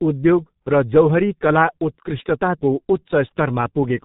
उद्योग र जौहरी कला उत्कृष्टताको उच्च स्तरमा पुगेको